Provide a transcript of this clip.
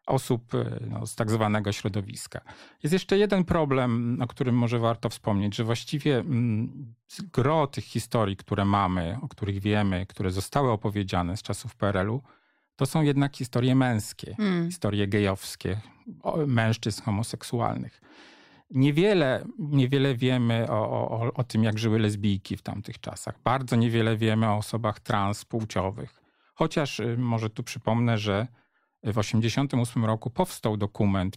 osób e, no, z tak zwanego środowiska. Jest jeszcze jeden problem, o którym może warto wspomnieć, że właściwie mm, gro tych historii, które mamy, o których wiemy, które zostały opowiedziane z czasów PRL-u, to są jednak historie męskie, hmm. historie gejowskie, mężczyzn homoseksualnych. Niewiele, niewiele wiemy o, o, o tym, jak żyły lesbijki w tamtych czasach. Bardzo niewiele wiemy o osobach transpłciowych. Chociaż y, może tu przypomnę, że w 1988 roku powstał dokument,